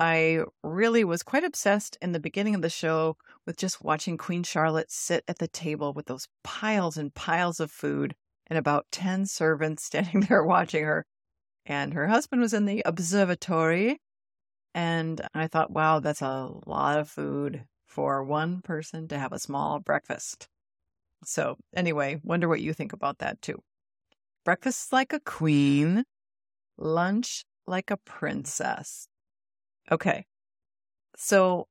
I really was quite obsessed in the beginning of the show with just watching Queen Charlotte sit at the table with those piles and piles of food and about 10 servants standing there watching her. And her husband was in the observatory. And I thought, wow, that's a lot of food for one person to have a small breakfast. So, anyway, wonder what you think about that too. Breakfast like a queen, lunch like a princess. Okay. So,